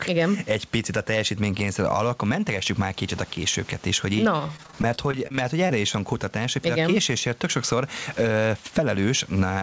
Igen. egy picit a teljesítménykényszer alól, akkor mentegessük már kicsit a későket is, hogy így, no. mert, hogy, mert hogy erre is van kutatás, hogy a késésért tök sokszor ö, felelős na,